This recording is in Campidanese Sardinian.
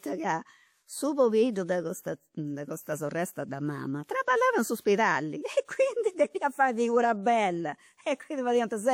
ca su pobiddu de custa de custa sorresta de mama, traballat in s'uspidali e quindi depiat fai figura bella e quindi fadiant